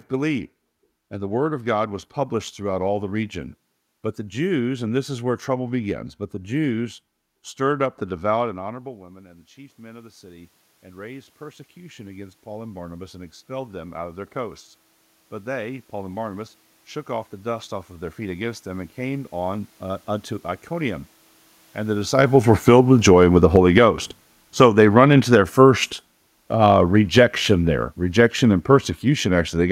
believed. And the word of God was published throughout all the region. But the Jews, and this is where trouble begins, but the Jews stirred up the devout and honorable women and the chief men of the city, and raised persecution against Paul and Barnabas, and expelled them out of their coasts. But they, Paul and Barnabas, shook off the dust off of their feet against them and came on uh, unto Iconium. And the disciples were filled with joy and with the Holy Ghost. So they run into their first uh, rejection there, rejection and persecution, actually. They